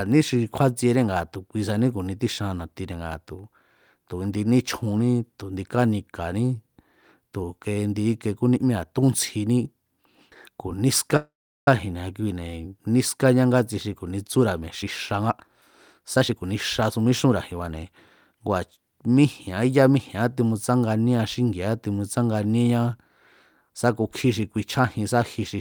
ní xi kjúatsieníne̱ ngaa̱ tu̱ kuisaní ku̱ni tíxaan na̱tine̱ ngatu̱, tu̱ indi níchjuní tu̱ indi kánika̱ní tu ike ndi íke kúnímíra̱, túntsjiní ku̱ nískáji̱n ni̱a kuine̱ nískáñá ngátsi xi ku̱ni xi tsúra̱ mi̱e̱ xi xangá, sá xi ku̱ni xi xasu míxúnra̱ji̱nba̱ne̱ ngua̱ míji̱án yá míji̱an timutsánganíéa xíngi̱a̱á timutsánganíéñá sá kukjí xi kuichjájin sá ji xi